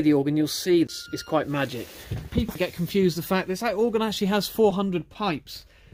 the organ, you'll see it's, it's quite magic. People get confused the fact that this organ actually has 400 pipes